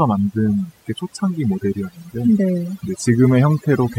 만든 게 초창기 모델이었는데 네. 이제 지금의 형태로